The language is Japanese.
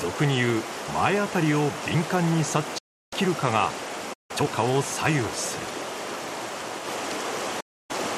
俗に言う前あたりを敏感に察知きるかが釣果を左右する